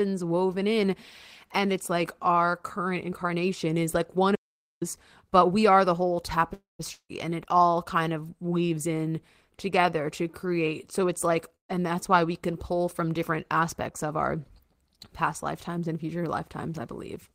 ribbons woven in. And it's like our current incarnation is like one those, but we are the whole tapestry and it all kind of weaves in together to create. So it's like and that's why we can pull from different aspects of our past lifetimes and future lifetimes, I believe.